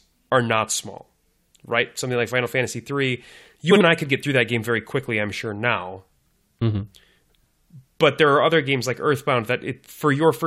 are not small, right? Something like Final Fantasy III, you and I could get through that game very quickly, I'm sure now. Mm-hmm. But there are other games like Earthbound that it, for your first